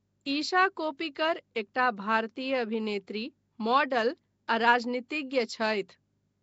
ईशा कोप्पिकर एकटा भारतीय अभिनेत्री, मॉडल आ राजनीतिज्ञ छथि।